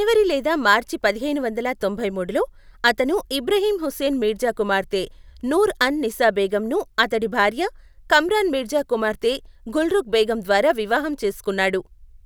జనవరి లేదా మార్చి పదిహేను వందల తొంభై మూడులో, అతను ఇబ్రహీం హుస్సేన్ మీర్జా కుమార్తె నూర్ అన్ నిసా బేగంను అతడి భార్య, కమ్రాన్ మీర్జా కుమార్తె గుల్రుఖ్ బేగం ద్వారా వివాహం చేసుకున్నాడు.